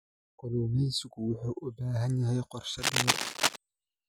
Kalluumeysigu wuxuu u baahan yahay qorshe-dheer.